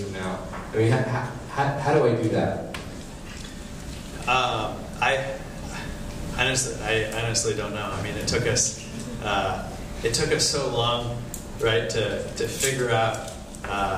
from now. I mean, how, how, how do I do that? Um, I honestly, I honestly don't know. I mean, it took us uh, it took us so long, right, to to figure out uh,